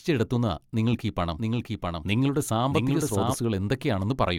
ഇടത്തൂന്നാ നിങ്ങൾക്കീ പണം? നിങ്ങളുടെ സാമ്പത്തിക സ്രോതസ്സുകൾ എന്തൊക്കെയാണെന്ന് പറയൂ